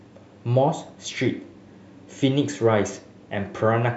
Mos Street Phoenix Rise and Peranakan